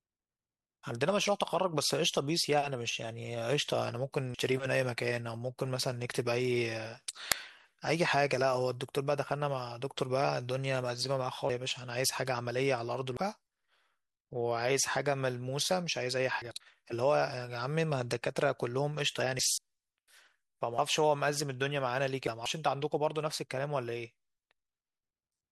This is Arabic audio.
عندنا مشروع تخرج بس قشطة بيس يعني مش يعني قشطة أنا ممكن نشتريه من أي مكان أو ممكن مثلا نكتب أي اي حاجه لا هو الدكتور بقى دخلنا مع دكتور بقى الدنيا مأزمه معاه خالص يا باشا انا عايز حاجه عمليه على ارض الواقع وعايز حاجه ملموسه مش عايز اي حاجه اللي هو يا عم ما الدكاتره كلهم قشطه يعني فما هو مأزم الدنيا معانا ليه كده اعرفش انت عندكم برضو نفس الكلام ولا ايه